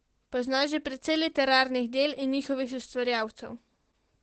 Poznaš že precej literarnih del in njihovih ustvarjalcev.